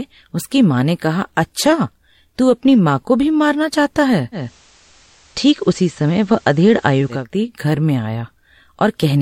उसकी माँ ने कहा अच्छा तू अपनी माँ को भी मारना चाहता है ठीक उसी समय वह अधेड़ आयु का व्यक्ति घर में आया और कहने